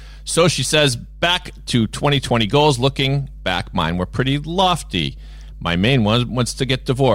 So she says, back to 2020 goals, looking back, mine were pretty lofty. My main one wants to get divorced,